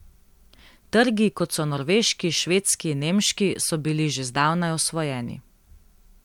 Trgi, kot so norveški, švedski in nemški, so bili že zdavnaj osvojeni.